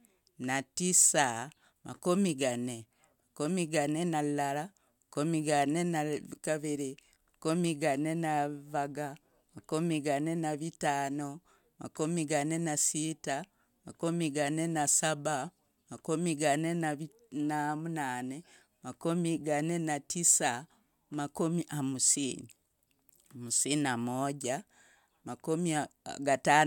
na tisa, makomi gane, makomi gane na lilara, makomi gane na gaviri, makomi gane na vivaga, makomi gane na gane, makomi gane na vitano, makomi gane na sita, makomi gane na saba, makomi gane na munane, makomi gane na tisa, makomi gatano, makomi gatano